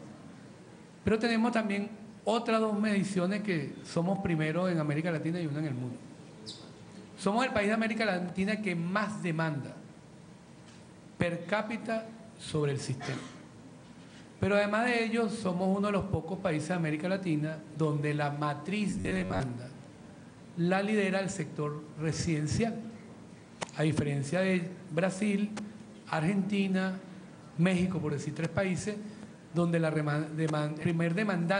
Pero tenemos también otras dos mediciones que somos primero en América Latina y una en el mundo. Somos el país de América Latina que más demanda per cápita sobre el sistema. Pero además de ello, somos uno de los pocos países de América Latina donde la matriz de demanda la lidera el sector residencial, a diferencia de Brasil, Argentina, México, por decir tres países, donde el primer demandante